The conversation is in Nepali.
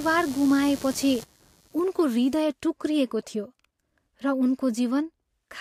परिवार गुमाएपछि, उनको हृदय टुक्रिएको थियो र उनको जीवन